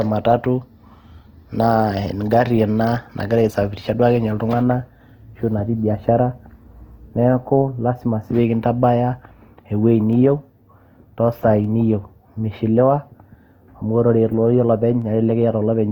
ematatu naa engarri ena nagira aisafirisha duo ake ninye iltung'anak ashu natii biashara neeku lasima sii pekintabaya ewueji niyieu tosaai niyieu mishiliwa amu ore elori olopeny nelek eeta olopeny